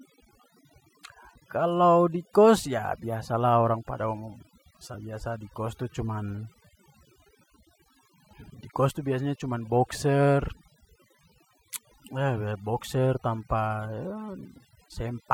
Kalo di kost ya biasa lah orang pada umum. Sa biasa di kost tu cuman di kost tu biasanya cuman boxer boxer tampa ya sempak,